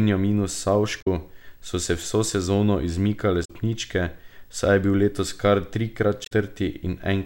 Benjaminu Savšku so se vso sezono izmikale stopničke, saj je bil letos kar trikrat četrti in enkrat